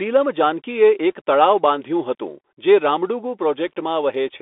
સીલમ જાનકીએ એક તળાવ બાંધ્યું હતું જે રામડુગુ પ્રોજેક્ટમાં વહે